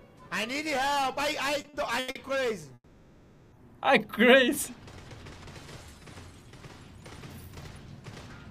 I need help. I I I crazy. I crazy.